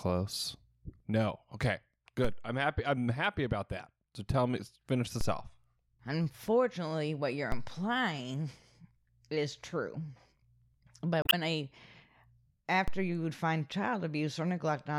close? No. Okay. Good. I'm happy I'm happy about that. So tell me finish this off. Unfortunately, what you're implying is true. But when a after you would find child abuse or neglect on